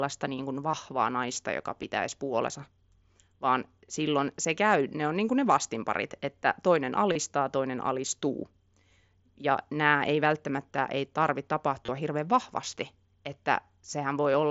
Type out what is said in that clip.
sellaista niin kuin vahvaa naista, joka pitäisi puolensa, vaan silloin se käy, ne on niin kuin ne vastinparit, että toinen alistaa, toinen alistuu. Ja nämä ei välttämättä, ei tarvitse tapahtua hirveän vahvasti, että sehän voi olla